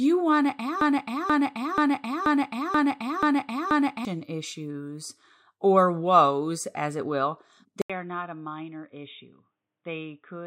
you want to ask issues or woes, as it will, they are not a minor issue. They could